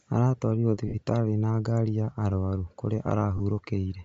Aratwarirwo thibitarĩ ya na gari ya arwaru kũrĩa arahurũkĩire.